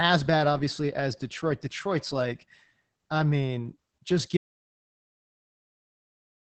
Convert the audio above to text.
as bad obviously as Detroit. Detroit's like, I mean, just giving